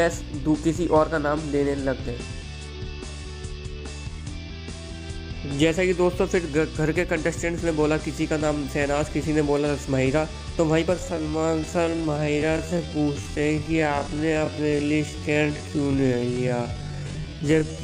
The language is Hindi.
वे किसी और का नाम लेने लग गए जैसा कि दोस्तों फिर घर के कंटेस्टेंट्स ने बोला किसी का नाम शहनाज किसी ने बोला माहिरा तो वहीं पर सलमान सर माहिरा से पूछते हैं कि आपने अपने लिए स्टैंड क्यों नहीं लिया जबकि